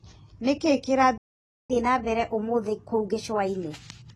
Nĩkĩĩ kĩrathiĩ na mbere ũmũthĩ kũu Gicũa-inĩ ?